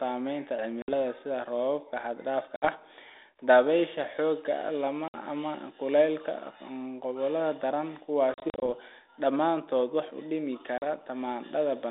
saameynta cimilada sida roobabka xad dhaafka ah, dabaysha xoogga leh ama kulaylka iyo qaboobaha daran kuwaas oo dhammaantood wax u dhimi kara tamaandhada